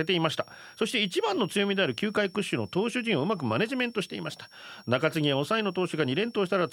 ていましたそして一番の強みである球界屈指の投手陣をうまくマネジメントしていました中継ぎや抑えの投手が2連投したら